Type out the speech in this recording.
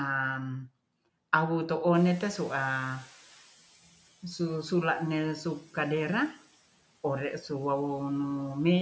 mera'am awu to'one te su'a su sula'ne sukadera ore'suwawu